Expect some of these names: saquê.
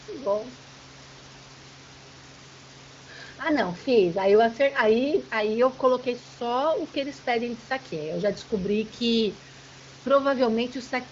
bom. Ah, não, fiz. Aí eu acer... aí, aí eu coloquei só o que eles pedem de saquê. Eu já descobri que provavelmente o